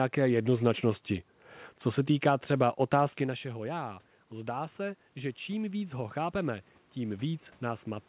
nějaké jednoznačnosti. Co se týká třeba otázky našeho já, zdá se, že čím víc ho chápeme, tím víc nás mate.